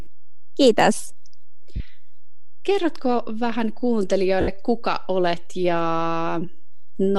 Kiitos. Kerrotko vähän kuuntelijoille, kuka olet ja no